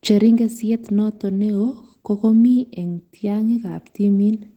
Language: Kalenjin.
Cheringisyet noto neoo ko komii eng' tyang'iik ab timiin